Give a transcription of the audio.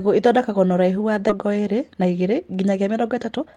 ciakagwo na ũraihu wa mĩrongo ĩrĩ na igĩrĩ nginyagia mĩrongo ĩtatũ